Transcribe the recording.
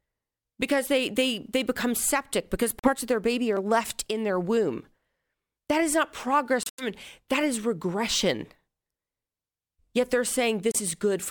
because they they they become septic because parts of their baby are left in their womb. That is not progress for women. That is regression." Yet they're saying this is good for